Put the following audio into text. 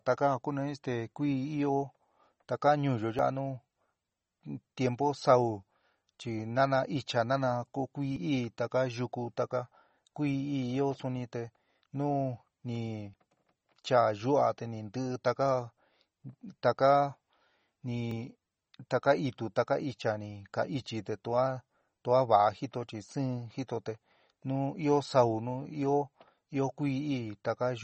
taka ja ku esté ja kuí ɨó taka ñuúyo ya'a nuú tiempu sa'u chi naná icha naná, ko kui ɨí taka yuku taka kuí ɨi ɨó suni te nu ni chaá yu'á te ni ntɨi taka taka ni, taka itu, taka icha, ni ka ichi te tua tua va'a jito chi sɨɨn jito te nu ɨó sa'u nu ɨó ɨó kuí ɨɨ taka